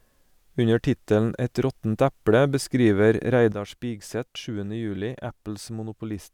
Under tittelen "Et råttent eple" beskriver Reidar Spigseth 7. juli Apples monopolistiske